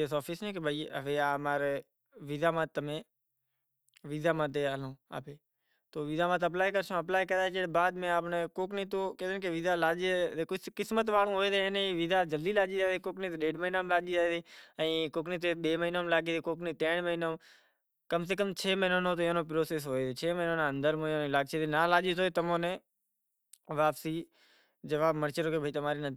پسے ویزا ماتھے ہالوں۔ ویزا ماتھے اپلائے کرے پسے کو قسمت واڑو ہوسے تو ویزا جلدی